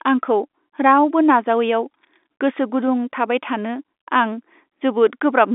आंखौ रावबो नाजावैयाव गोसो गुदुं थाबाय थानो आं जोबोद गोब्राब